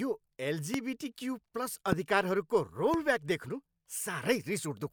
यो LGBTQ plus अधिकारहरूको rollback देख्नु साह्रै रिसउठ्दो